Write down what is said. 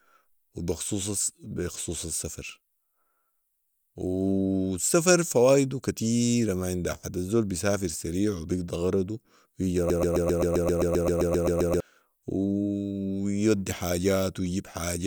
و بخصوص بخصوص السفر والسفر فوايده كتيره ما عندها حد الزول بيسافر سريع وبقضي غرضه ويجي و يودي حاجات ويجيب حاجات